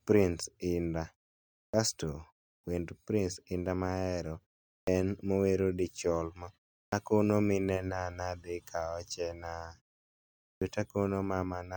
Prince Indak kasto wend Prince Indah mahero en mowero 'Dichol' ma 'Akono minena nadhi kaochena, nikech akono mama